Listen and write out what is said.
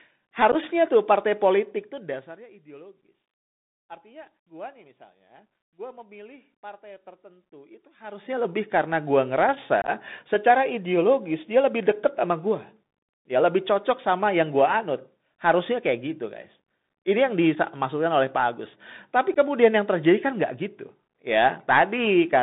harusnya tuh partai politik tuh dasarnya ideologis Artinya gue nih misalnya, gue memilih partai tertentu itu harusnya lebih karena gue ngerasa secara ideologis dia lebih deket sama gue Ya lebih cocok sama yang gue anut. Harusnya kayak gitu guys. Ini yang dimaksudkan oleh Pak Agus. Tapi kemudian yang terjadi kan nggak gitu. Ya, tadi